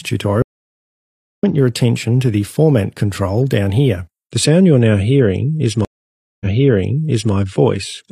tutorial, point your attention to the format control down here. The sound you're now hearing is my voice.